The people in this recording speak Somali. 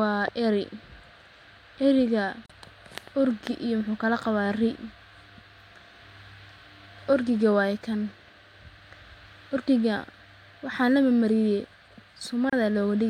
wa eri, eriga orgi iyo muxu kalaqaba ri, orgiga waye kan orgiga waxan laa marmariye sumad aya loga